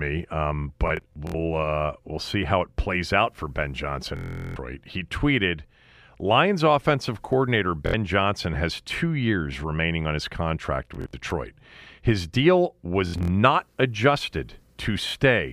me. Um, but we'll uh, we'll see how it plays out for Ben Johnson Detroit. He tweeted, "Lions offensive coordinator Ben Johnson has two years remaining on his contract with Detroit. His deal was not adjusted to stay,